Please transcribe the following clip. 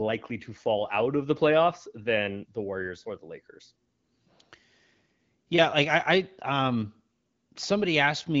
likely to fall out of the playoffs than the Warriors or the Lakers. Yeah, like I, I um somebody asked